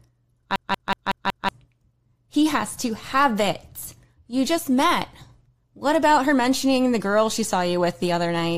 I He has to have it. You just met. What about her mentioning the girl she saw you with the other night?